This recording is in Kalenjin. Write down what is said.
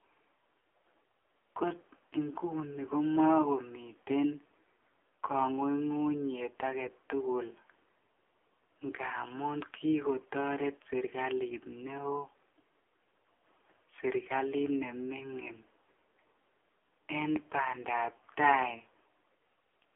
Nguni komakomiten kang'unyng'unet agetugul ngamun kikotoret serkalit neo serkalit neming'in. En bandab tai